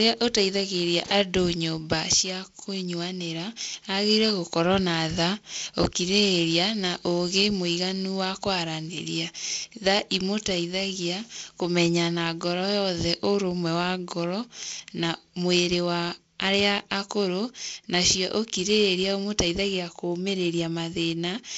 ũrĩa ũteithagia andũ nyũmba cia kũnyuanira agĩrĩirũo gũkorũo na tha, ũkirĩrĩria, na ũũgĩ mũiganu wa kwaranĩria. Tha ĩmũtĩĩria kũmenya na ngoro yothe ũrũmwe wa ngoro na mwĩrĩ wa arĩa akũrũ, nacio ũkirĩrĩria ũmũteithagia kũũmĩrĩria mathĩna